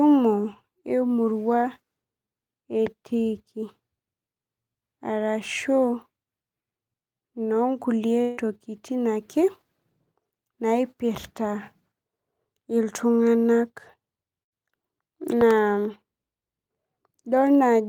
emurua etiiki arashu nonkulie tokitin ake naipirta iltung'anak naa idol naa